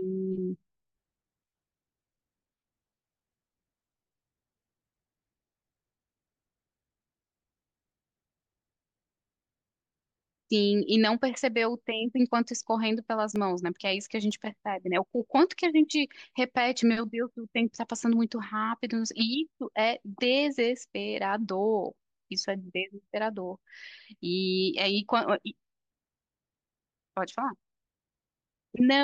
Sim, sim, e não perceber o tempo enquanto escorrendo pelas mãos, né? Porque é isso que a gente percebe, né? O, o quanto que a gente repete, meu Deus, o tempo está passando muito rápido, e isso é desesperador. Isso é desesperador. E é aí, quan- e- pode falar? Não,